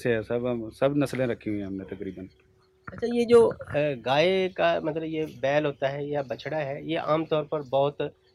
ऐसे है सब हम सब नस्लें रखी हुई हैं हमने तकरीबन अच्छा ये जो गाय का मतलब ये बैल होता है या बछड़ा है ये आमतौर पर बहुत